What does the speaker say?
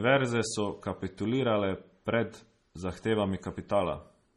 Univerze so kapitulirale pred zahtevami kapitala.